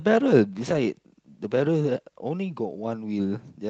barrel beside it the barrel only got one wheel